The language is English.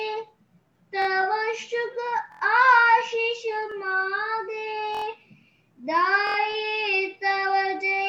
तव शुग आशीष मागे दाये तव